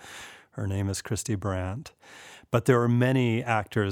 Her name is Christy Brandt. But there are many actors